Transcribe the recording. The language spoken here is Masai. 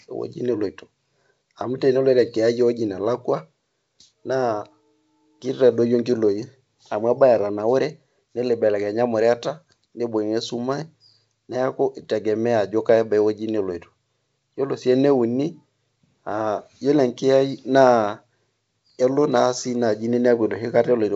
ewueji neloito. amu teneloito enkiyai ewueji nelakua, naa kitadoyio nkiloi. amu ebaya etanaure. nibelekenya imureta, nibunga esumash ,neeku itegemea ajo kebaa ewueji neloito. iyiollo ene uni yiolot enkiyai naa elo naa sii naaji ninepu eloito